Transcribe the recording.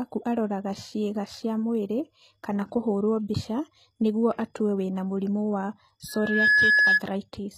waku aroraga ciĩga cia mwĩrĩ kana kũhũrwo mbica nĩguo atue wĩna mũrimũ wa psoriatic arthritis.